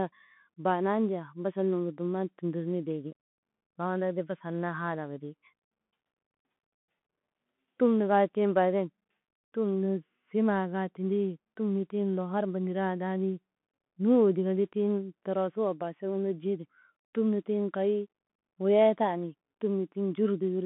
kaa, baanan jaa basal nu dumnan tundurnitee ti waŋ andaka basal naa haalagu ti. Tum nu kaa tiŋ baaden, tum simaa kaa tindi, tum nu tiŋ loo harba nirandaati, nuŋoo tika ti tiŋ toroo su wabaasaka wondojii ti, tum nu tiŋ kay woyee taani, tum nu tiŋ jur ti